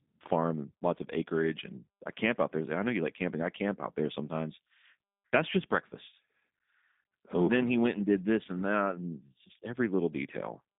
farm, lots of acreage, and I camp out there. I know you like camping. I camp out there sometimes. That's just breakfast. Oh. Then he went and did this and that, and just every little detail.